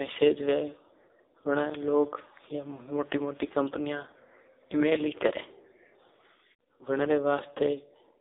message who